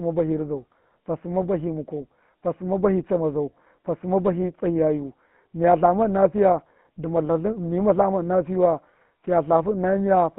sṫmma bahi vṫzdau fa sṫmma bahṫ mukwau fa sṫmma bahi chamazau fa sṫmma bahi tsakiya yiwu miya ltama ṫna fiya mina ltama ṫna fiyu wa, fiya ltahu ṫna miya